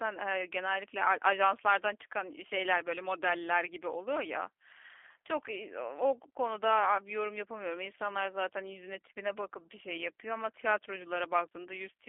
Zaten e, genellikle a- ajanslardan çıkan şeyler böyle modeller gibi oluyor ya. Çok e, o konuda bir yorum yapamıyorum. İnsanlar zaten yüzüne tipine bakıp bir şey yapıyor ama tiyatroculara baktığında yüz